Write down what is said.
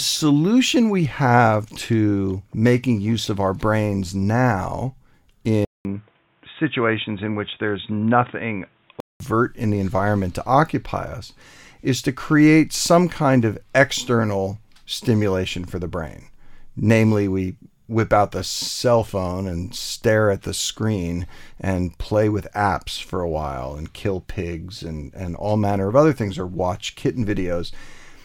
solution we have to making use of our brains now in situations in which there's nothing overt in the environment to occupy us is to create some kind of external stimulation for the brain. Namely, we whip out the cell phone and stare at the screen and play with apps for a while and kill pigs and, and all manner of other things or watch kitten videos